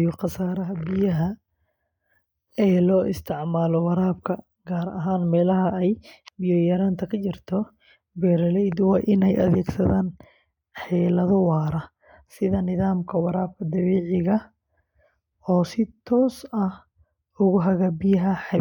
khasaaraha biyaha ee loo isticmaalo waraabka, gaar ahaan meelaha ay biyo yaraantu ka jirto, beeraleydu waa inay adeegsadaan xeelado waara sida nidaamka waraabka dhibicda oo si toos ah ugu haga biyaha